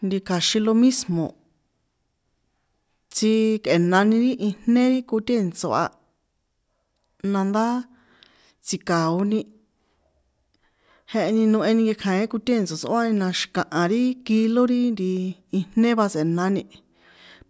nti kja̱xin lo mismó, tsikꞌe̱nani ri ijné ri kotèntso̱ a nandá tsi̱ka̱oni, jeheni noheni nkekja̱in kotèntso̱ tsꞌóani na xi̱kaha ri kilo ri ijné va tsꞌe̱nani,